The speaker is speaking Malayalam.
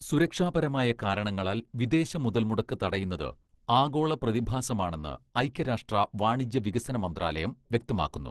സുരക്ഷാപരമായ കാരണങ്ങളാൽ വിദേശ മുതൽ മുടക്കു തടയുന്നത് ആഗോള പ്രതിഭാസമാണെന്ന് ഐക്യ രാഷ്ട്ര വാണിജ്യ വികസന മന്ത്രാലയം വ്യക്തമാക്കുന്നു